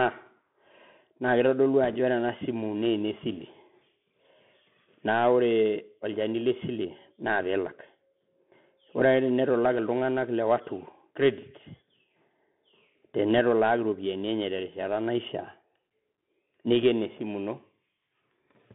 naa keitodolu ajo ore ana simu ne nesile, naa ore olcheni le sile naa piilak, ore ake enetu ilaak ltunganak le watu credit tenetu ilaaki iropiyiani enye te rishata neiken esimu ino